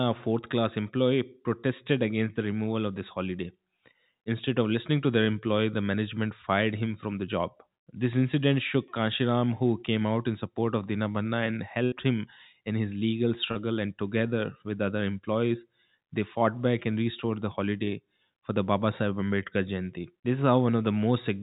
a fourth class employee, protested against the removal of this holiday. Instead of listening to their employee, the management fired him from the job. This incident shook Kanshiram, who came out in support of Dinabanna and helped him in his legal struggle. And together with other employees, they fought back and restored the holiday for the Baba Sahib Ambedkar Jayanti. This is how one of the most